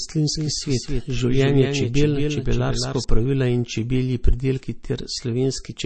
rastlinski svet, življenje čebel, čebelarska opravila in čebelji pridelki ter slovenski